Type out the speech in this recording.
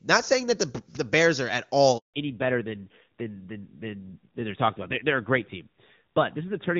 not saying that the the Bears are at all any better than than than than, than they're talked about. They're, they're a great team. But this is a turning